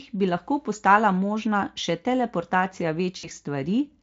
bi lahko postala možna še teleportacija večjih stvari,